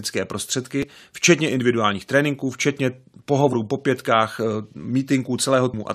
prostředky, včetně individuálních tréninků, včetně pohovorů po pětkách, mítinků celého týmu a